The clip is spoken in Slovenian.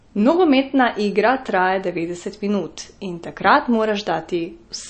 Nogometna igra traja devetdeset minut in takrat moraš dati vse